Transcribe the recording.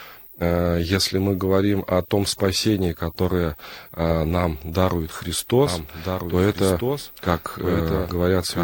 э, если мы говорим о том спасении, которое э, нам дарует Христос, то это как э, говорят